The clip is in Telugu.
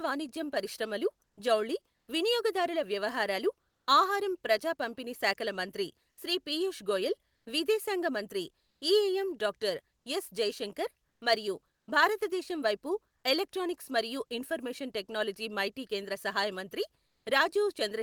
వాణిజ్యం పరిశ్రమలు, జౌళి, వినియోగదారుల వ్యవహారాలు, ఆహారం ప్రజా పంపిణీ శాఖల మంత్రి శ్రీ పియూష్ గోయల్, విదేశాంగ మంత్రి ఈఏఎం డాక్టర్ ఎస్ జైశంకర్ మరియు భారతదేశం వైపు ఎలక్ట్రానిక్స్ మరియు ఇన్ఫర్మేషన్ టెక్నాలజీ మైటీ కేంద్ర సహాయ మంత్రి రాజీవ్